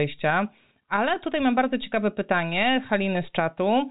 podejścia. Ale tutaj mam bardzo ciekawe pytanie Haliny z czatu.